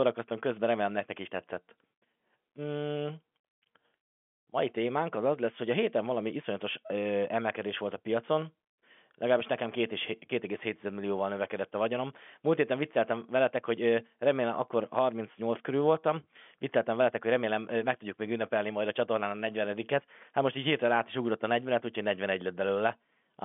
szórakoztam közben, remélem nektek is tetszett. Mm. Mai témánk az az lesz, hogy a héten valami iszonyatos ö, emelkedés volt a piacon, Legalábbis nekem 2,7 millióval növekedett a vagyonom. Múlt héten vicceltem veletek, hogy remélem akkor 38 körül voltam, vicceltem veletek, hogy remélem meg tudjuk még ünnepelni majd a csatornán a 40-et. Hát most így hirtelen át is ugrott a 40-et, úgyhogy 41 lett belőle,